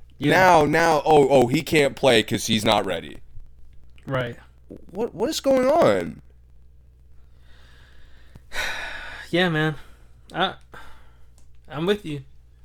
yeah. now now oh oh he can't play because he's not ready right what what is going on yeah, man. I I'm with you.